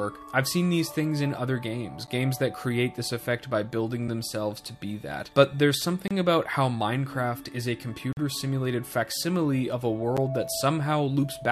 work. I've seen these things in other games, games that create this effect by building themselves to be that. But there's something about how Minecraft is a computer simulated facsimile of a world that somehow loops